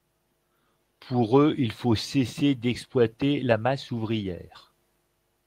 Pour eux, il faut cesser d’exploiter la masse ouvrière.